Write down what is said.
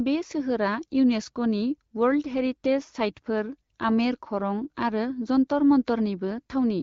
बे सोहोरा इउनेस्क'नि वर्ल्ड हेरिटेज साइटफोर आमेर खरं आरो जन्तर मन्तरनिबो थावनि।